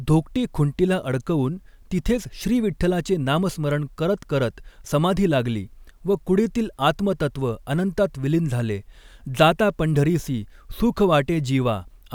धोकटी खुंटीला अडकवून तिथेच श्रीविठ्ठलाचे नामस्मरण करत करत समाधी लागली व कुडीतील आत्मतत्त्व अनंतात विलीन झाले जाता पंढरीसी सूख वाटे जीवा